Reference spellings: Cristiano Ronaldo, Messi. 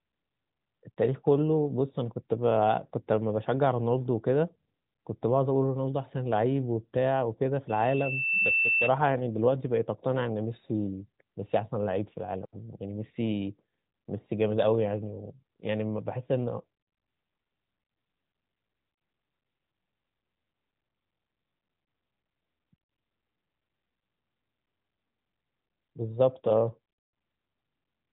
التاريخ كله بص انا كنت ب... كنت لما بشجع رونالدو وكده كنت بقعد اقول رونالدو احسن لعيب وبتاع وكده في العالم بس الصراحه يعني دلوقتي بقيت اقتنع ان ميسي ميسي احسن لعيب في العالم يعني ميسي ميسي جامد قوي يعني و... يعني ما بحس ان بالظبط اه